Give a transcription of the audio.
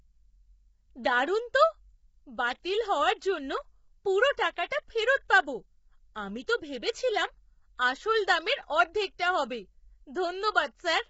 দারুণ তো! বাতিল হওয়ার জন্য পুরো টাকাটা ফেরত পাব, আমি তো ভেবেছিলাম আসল দামের অর্ধেকটা হবে। ধন্যবাদ স্যার।